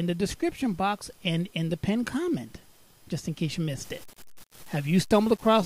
the description box and in the pinned comment, just in case you missed it. Have you stumbled across